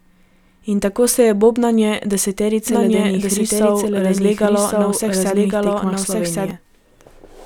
In tako se je bobnanje deseterice ledenih risov razlegalo na vseh sedmih tekmah Slovenije.